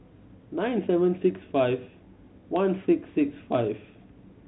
nine seven six five one six six five